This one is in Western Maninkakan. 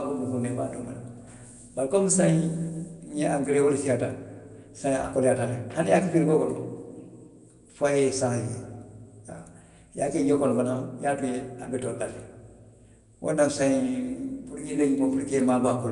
kuntuŋ kuntuŋ na, i be a domo la. Bari komi saayiŋ, ňiŋ angaree wo le siiyaata, saayiŋ a koleyaata le. Hani ye a ke firigoo kono, fo a ye sansee, haa. I ye a ke jio kono, walla i ye a ke kaŋ teŋ, wolaŋ na saayiŋ ňiŋ, puru ňiw leegumoolu puru kaa i maaboo, a